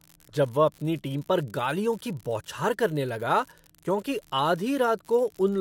जब वह अपनी टीम पर गालियों की बौछार करने लगा क्योंकि आधी रात को उन